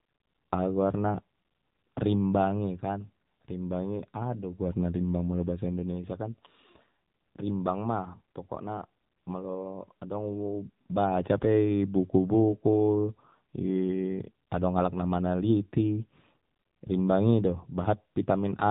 aha goarna rimbang i kan aha do goarna rimbang molo bahasa indonesia kan rimbang ma pokokna molo adong u baca pe i buku-buku i adong alak na manaliti rimbang i do bahat vitamin a